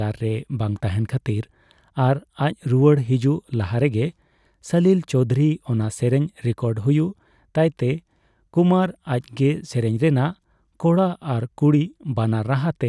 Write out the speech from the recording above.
ᱨᱮ ᱵᱟᱝ ᱛᱟᱸᱦᱮᱱ ᱠᱷᱟᱹᱛᱤᱨ ᱟᱨ ᱟᱡ ᱨᱩᱣᱟᱹᱲ ᱦᱤᱡᱩᱜ ᱞᱟᱦᱟᱨᱮᱜᱮ ᱥᱚᱞᱤᱞ ᱪᱳᱣᱫᱷᱩᱨᱤ ᱚᱱᱟ ᱥᱮᱨᱮᱧ ᱨᱮᱠᱚᱨᱰ ᱦᱩᱭᱩᱜ ᱛᱟᱭᱛᱮ, ᱠᱩᱢᱟᱨ ᱟᱡᱜᱮ ᱥᱮᱨᱮᱧ ᱨᱮᱱᱟᱜ ᱠᱚᱲᱟ ᱟᱨ ᱠᱩᱲᱤ ᱵᱟᱱᱟᱨ ᱨᱟᱦᱟᱛᱮ